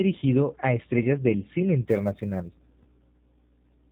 dirigido a estrellas del cine internacional.